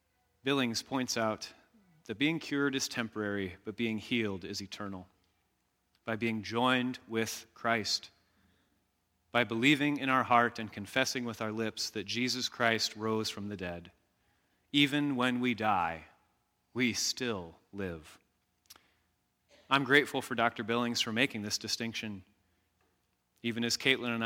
Billings points out that being cured is temporary, but being healed is eternal. By being joined with Christ, by believing in our heart and confessing with our lips that Jesus Christ rose from the dead. Even when we die, we still live. I'm grateful for Dr. Billings for making this distinction, even as Caitlin and